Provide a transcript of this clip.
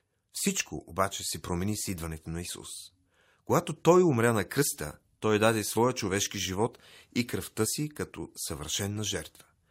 Всичко обаче се промени с идването на Исус. Когато Той умря на кръста, Той даде своя човешки живот и кръвта си като съвършенна жертва.